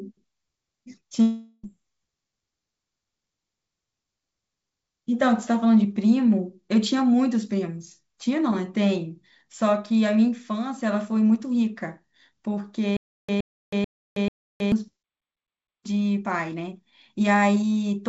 Tinha. Então, que você está falando de primo, eu tinha muitos primos. Tinha não, né? Tenho. Só que a minha infância, ela foi muito rica, porque primos de pai, né? E aí,